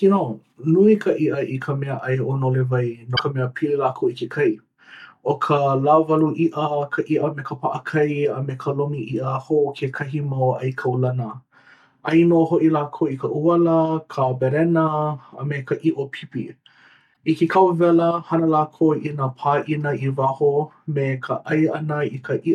nō. Nui ka iʻa i ka meaʻai o Nolewai, no ka mea, pili lākou i ke kai. ʻO ka lāwalu iʻa, ka iʻa me ka paʻakai, a me ka lomi iʻa hou kekahi mau ʻai kaulana. ʻAi nō hoʻi lākou i ka ʻuala, ka berena, a me ka iʻo pipi. I ke kau wela, hana lākou i nā pāʻina i waho me ka ʻai ʻana i ka